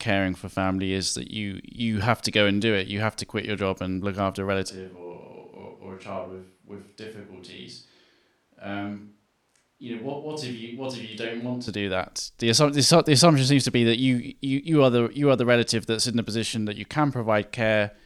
caring for family is that you you have to go and do it. You have to quit your job and look after a relative or or, or a child with with difficulties. Um, you know what what if you what if you don't want to do that the, assumption the assumption seems to be that you, you you are the you are the relative that's in the position that you can provide care